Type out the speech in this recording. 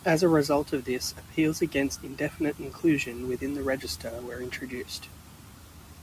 As a result of this, appeals against indefinite inclusion within the register were introduced.